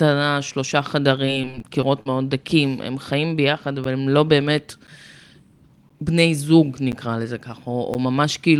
קטנה, שלושה חדרים, קירות מאוד דקים, הם חיים ביחד, אבל הם לא באמת... בני זוג, נקרא לזה ככה, או, או ממש כאילו